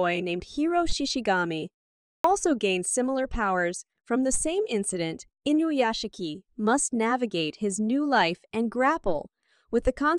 boy named Hiro Shishigami, also gains similar powers from the same incident. Inuyashiki must navigate his new life and grapple with the